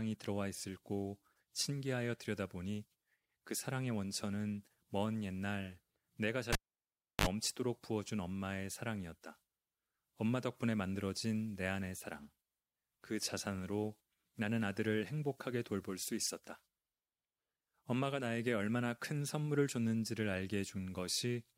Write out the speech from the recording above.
들어와 있을고 신기하여 들여다보니 그 사랑의 원천은 먼 옛날 내가 자랄 넘치도록 부어준 엄마의 사랑이었다. 엄마 덕분에 만들어진 내 안의 사랑. 그 자산으로 나는 아들을 행복하게 돌볼 수 있었다. 엄마가 나에게 얼마나 큰 선물을 줬는지를 알게 해준 것이